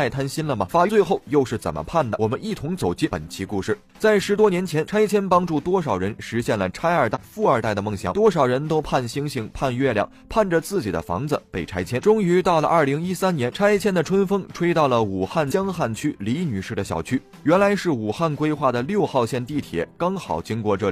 贪心了吗？法最后又是怎么判的？我们一同走进本期故事，在十多年前。拆迁帮助多少人实现了拆二富二代的梦想？多少人都盼星星盼月亮，盼着自己的房子被拆迁。终于到了二零一三年，拆迁的春风吹到了武汉江汉区李女士的小区。原来是武汉规划的六号线地铁刚好经过这